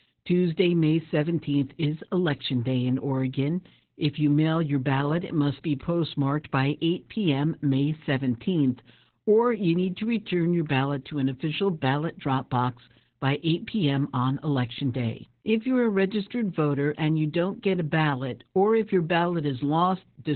Tuesday, May 17th is Election Day in Oregon. If you mail your ballot, it must be postmarked by 8 p.m. May 17th, or you need to return your ballot to an official ballot drop box by 8 p.m. on Election Day. If you're a registered voter and you don't get a ballot, or if your ballot is lost,